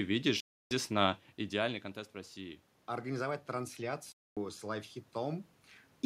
видишь тезис на идеальный контест в России? Организовать трансляцию с лайфхитом и,